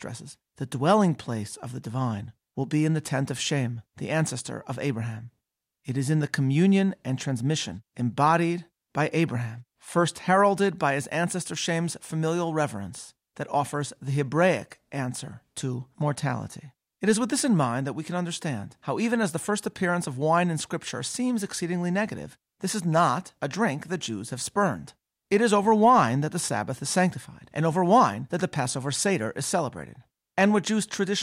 stresses, the dwelling place of the divine will be in the tent of Shem, the ancestor of Abraham. It is in the communion and transmission embodied by Abraham, first heralded by his ancestor Shem's familial reverence, that offers the Hebraic answer to mortality. It is with this in mind that we can understand how, even as the first appearance of wine in Scripture seems exceedingly negative, this is not a drink the Jews have spurned. It is over wine that the Sabbath is sanctified, and over wine that the Passover Seder is celebrated and what Jews traditionally